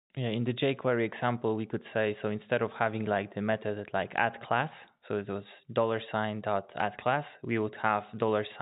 Yeah, in the jQuery example, we could say so instead of having like the method that like add class, so it was dollar sign dot add class, we would have dollar